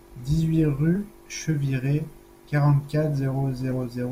dix-huit rue Cheviré, quarante-quatre, zéro zéro zéro,